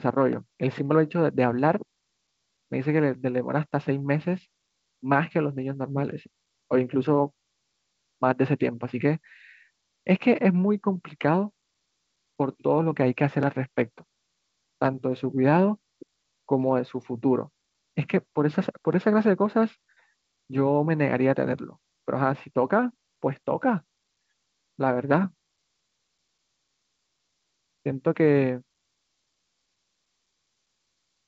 desarrollo. El símbolo hecho de, de hablar me dice que le, le demora hasta seis meses más que los niños normales o incluso más de ese tiempo. Así que es que es muy complicado por todo lo que hay que hacer al respecto, tanto de su cuidado como de su futuro. Es que por esas, por esa clase de cosas Yo me negaría a tenerlo. Pero ajá, si toca, pues toca, la verdad. Siento que...